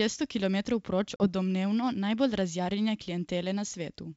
šeststo kilometrov proč od domnevno najbolj razjarjene klientele na svetu.